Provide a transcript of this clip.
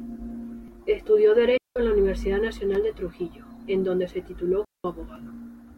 Estudió Derecho en la Universidad Nacional de Trujillo, en dónde se tituló abogado.